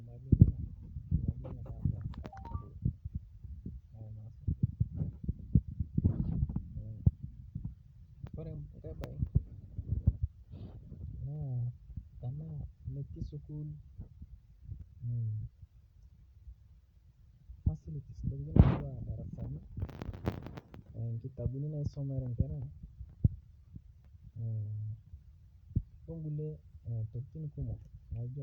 enyamali pii ore enkae mbae naa tenaa metii sukuul facilities enaa darasani ashu nkitabuni naisumare enkera oo nkulie tokitin kumok enaa